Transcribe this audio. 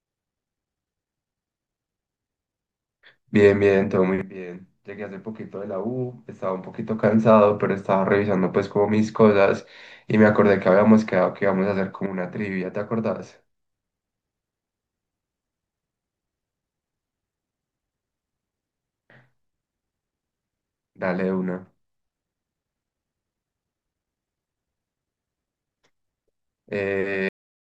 Bien, bien, todo muy bien. Llegué hace poquito de la U, estaba un poquito cansado, pero estaba revisando pues como mis cosas y me acordé que habíamos quedado que íbamos a hacer como una trivia, ¿te acordás? Dale de una. Eh,